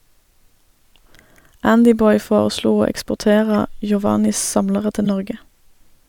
Andyboy foreslo å eksportere Yovanys samlere til Norge.